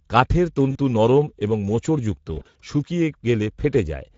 কাঠের তন্তু নরম এবং মোচড়যুক্ত, শুকিয়ে গেলে ফেটে যায়